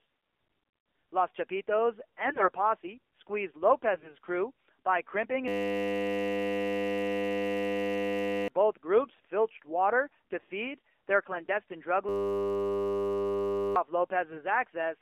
Los Chapitos and their posse squeezed Lopez's crew by crimping both groups filched water to feed their clandestine drug off Lopez's access